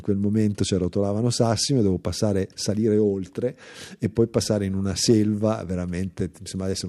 quel momento, cioè rotolavano sassi, ma dovevo passare, salire oltre e poi passare in una selva veramente, mi sembrava di essere